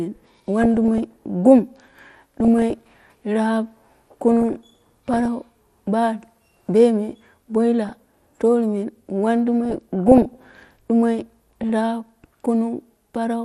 kunung, parau, bat, bemei, boila torumen, wandumoi, gum. Dumoi, rap, kunung, parau,